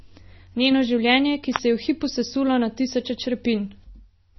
Njeno življenje, ki se je v hipu sesulo na tisoče črepinj.